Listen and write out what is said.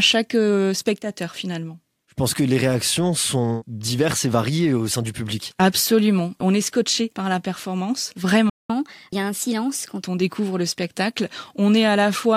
chaque euh, spectateur finalement je pense que les réactions sont diverses et variées au sein du public. Absolument. On est scotché par la performance. Vraiment, il y a un silence quand on découvre le spectacle. On est à la fois